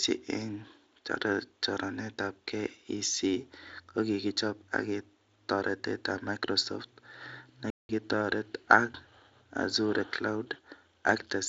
eng choranetab KEC kokikichob ak toretetab microsoft, nekitoret ak* Azure could*ak